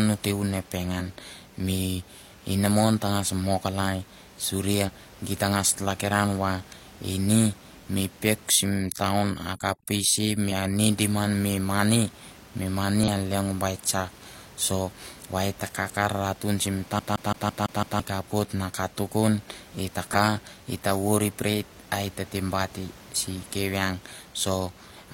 ote vune pengan mi inamon tangas mo kalai suria gi tangas lakiran va ini mi pek sim taun a kap isi a nidim ngan mi mani, mi mani a leong baitsak. So va et ta ka kar ratun sim tau, kapoit na ka tukon, i ta ka i ta voer preit a e tete bait i si kavieng. So